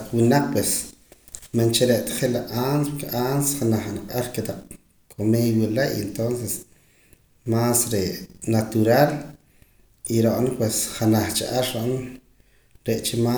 winaq pues man cha re' ta je' la antes antes janaj naak ar kotaq q'omil wila entonces más re' natural y ro'na pues janaj cha ar re' cha más